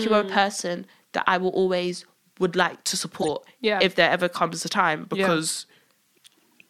you are a mm. person that I will always would like to support yeah. if there ever comes a time because. Yeah